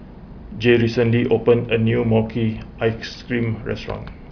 Jay recently opened a new Mochi Ice Cream restaurant